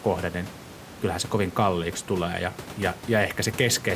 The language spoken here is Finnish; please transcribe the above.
kohden, niin kyllähän se kovin kalliiksi tulee ja, ja, ja ehkä se keskeisin